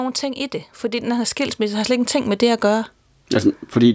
nogen ting i det, fordi den her skilsmisse har slet ikke en ting med det at gøre. Altså, fordi du